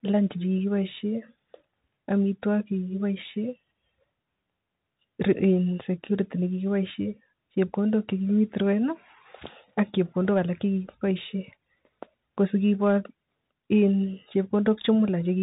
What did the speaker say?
lunchi chekikiboishe amitwokik che kikiboishe security nekikiboishe chepkondok che kiwithroen ak chepkondok alak che kikiboishen. Ko sigibor chepkondok jumula